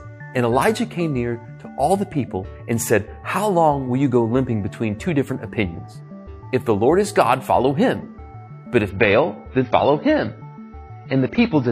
and Elijah came near to all the people and said, How long will you go limping between two different opinions? If the Lord is God, follow him. But if Baal, then follow him. And the people did